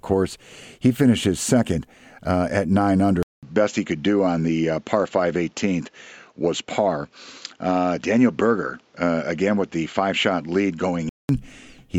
course. He finishes second uh, at nine under. best he could do on the uh, par 5 18th was par. Uh, Daniel Berger, uh, again with the five shot lead going in, he